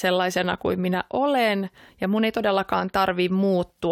sellaisena kuin minä olen ja mun ei todellakaan tarvi muuttua